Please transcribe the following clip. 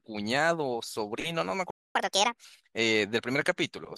cuñado o sobrino, no me acuerdo qué era, eh, del primer capítulo. O